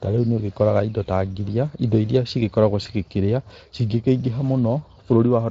tarĩũ nĩũgĩkoraga indo ta ngiria indo irĩa cigĩkoragwo cigĩkĩrĩa cingĩkĩingĩha mũno bũrũri wahota